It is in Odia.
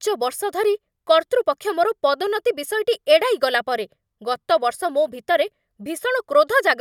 ବର୍ଷ ଧରି କର୍ତ୍ତୃପକ୍ଷ ମୋର ପଦୋନ୍ନତି ବିଷୟଟି ଏଡ଼ାଇ ଗଲା ପରେ, ଗତ ବର୍ଷ ମୋ ଭିତରେ ଭୀଷଣ କ୍ରୋଧ